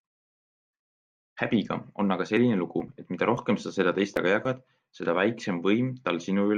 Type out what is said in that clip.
Häbiga on aga selline lugu, et mida rohkem sa seda teistega jagad, seda väiksem võim tal sinu